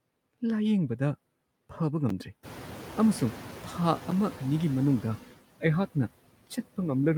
ꯂꯥꯌꯦꯡꯕꯗ ꯐꯕ ꯉꯝꯗ꯭ꯔꯦ ꯑꯃꯁꯨꯡ ꯊꯥ ꯱-꯲ꯒꯤ ꯃꯅꯨꯡꯗ ꯑꯩꯍꯥꯛꯅ ꯆꯠꯄ ꯉꯝꯂꯔꯣꯏ